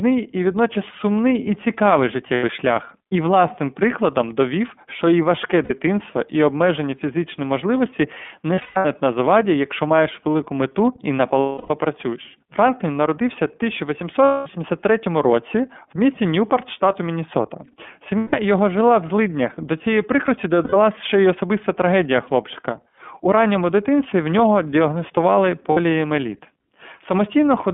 і водночас сумний і цікавий життєвий шлях, і власним прикладом довів, що і важке дитинство, і обмежені фізичні можливості не стануть на заваді, якщо маєш велику мету і наполегливо працюєш. Франклін народився 1883 році в місті Ньюпорт, штату Міннесота. Сім'я його жила в злиднях. До цієї прикрості додалась ще й особиста трагедія хлопчика. У ранньому дитинстві в нього діагностували поліємеліт. Самостійно